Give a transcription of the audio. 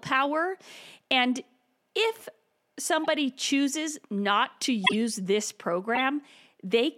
willpower. And if somebody chooses not to use this program, they